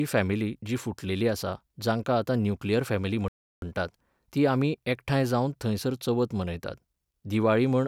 Family, जी फुटलेली आसा, जांकां आतां न्युक्लियर फॅमिली म्हणटात, ते आमी एकठांय जावन थंयसर चवथ मनयतात. दिवाळी म्हण